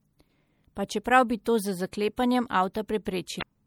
Pa čeprav bi to z zaklepanjem avta preprečili.